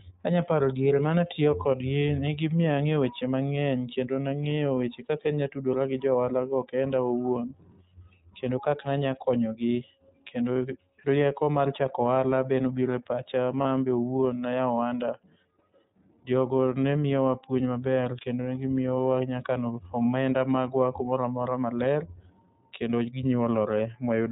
Anyalo paro diere mane atiyo kodgi, ne gimiyo ang'eyo weche mang'eny kendo nang'eyo weche kaka anyalo tudora gi jo ohalago kenda awuon kendo kaka na nyalo konyogi. Kendo rieko mar chako ohala be nobiro e pacha ma an be owuon ne ayawo ohanda. Jogo ne miyowa puonj maber kendo negimiyowa nyaka omenda magwa kumoro amora maler, kendo ginyuolore moyud